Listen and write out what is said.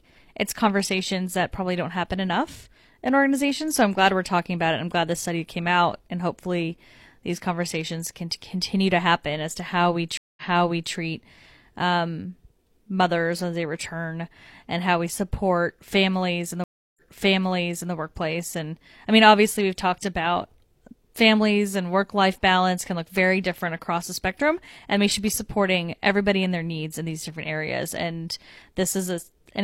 it's conversations that probably don't happen enough in organizations. So I'm glad we're talking about it. I'm glad this study came out and hopefully these conversations can t- continue to happen as to how we treat um, mothers as they return and how we support families in the workplace. And I mean, obviously, we've talked about families and work life balance can look very different across the spectrum and we should be supporting everybody in their needs in these different areas and this is a, an